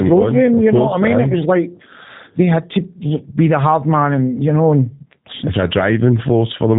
drove them. You course, know what I mean? Aye. It was like they had to be the hard man and, you know, and it's a driving force for